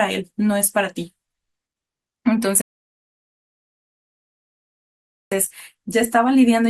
él, no es para ti. Entonces, ya estaba lidiando